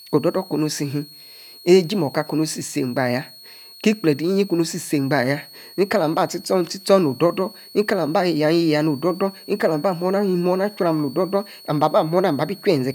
ko- ochor-dor kumu si-luim, yie-jie morkah kumi si-seabaya, keplede iyie-yin ku si-ebaya nkalom aba tiestor, mtie-stor no-odoh-dor, mkalam, aba, yie-ya, mya-no-odor-odor mkalam, aba, motrna, morna chu-ma no-odor-dor, nam-ba-bi, chezee,